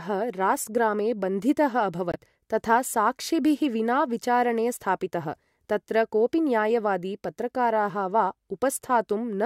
रास् ग्रामे बन्धितः अभवत्, तथा साक्षिभिः विना विचारणे स्थापितः, तत्र कोपि न्यायवादी, पत्रकाराः वा उपस्थातुं न